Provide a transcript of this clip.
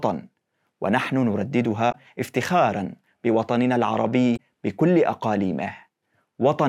ونحن نرددها افتخارا بوطننا العربي بكل اقاليمه وطني